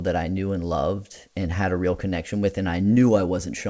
that I knew and loved and had a real connection with. And I knew I wasn't